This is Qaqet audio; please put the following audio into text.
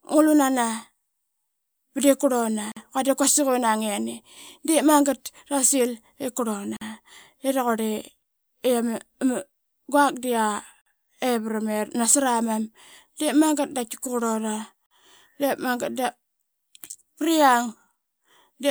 ngulu nana ba qurluna qua de quasik i unang yane dep magat drasil ip kurluna i raqurle guak evarama nasra mam. De magat da qaitkik qurluna de magat da viang